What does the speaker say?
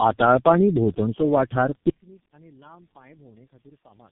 पाताळपाणी भोंवतणचो वाठार